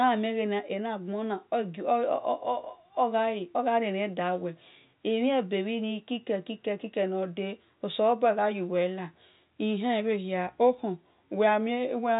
enagbona ogha rie-rie dawel emhiebe kike kike no de̱ oselobua gha yuwe la ihen bhe ma okhon wel gha